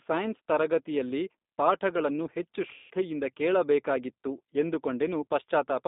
science ತರಗತಿಯಲ್ಲಿ ಪಾಠಗಳನ್ನು ಹೆಚ್ಚು ಶ್ರದ್ಧೆಯಿಂದ ಕೇಳ ಬೇಕಾಗಿತ್ತು, ಎಂದುಕೊಂಡೆನು ಪಶ್ಚಾತ್ತಾಪ